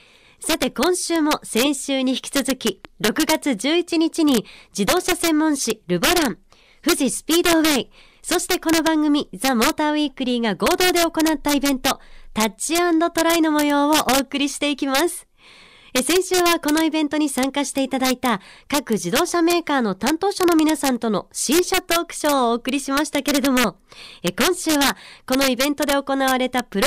さて、今週も先週に引き続き、6月11日に自動車専門誌ルボラン、富士スピードウェイ、そしてこの番組、ザ・モーターウィークリーが合同で行ったイベント、タッチトライの模様をお送りしていきます。え先週はこのイベントに参加していただいた各自動車メーカーの担当者の皆さんとの新車トークショーをお送りしましたけれども、え今週はこのイベントで行われたプ